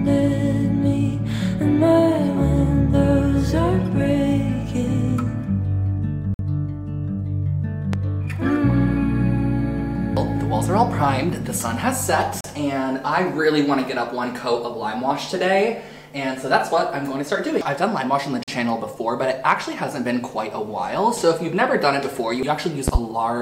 really want to get up one coat of lime wash today. And so that's what I'm going to start doing. I've done lime wash on the channel before, but it actually hasn't been quite a while. So if you've never done it before, you actually use a large